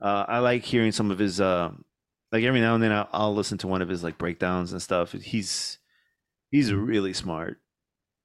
Uh, I like hearing some of his uh, like every now and then I'll, I'll, listen to one of his like breakdowns and stuff. He's he's really smart.